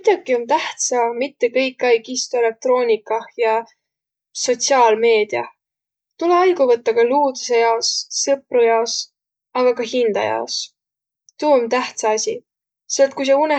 Muidoki om tähtsä mitte kõikaig istuq elektroonikah ja sotsiaalmeediäh. Tulõ aigo võttaq ka luudusõ jaos, sõpro jaos aga ka hindä jaos. Tuu om tähtsä asi. Selle et ku sa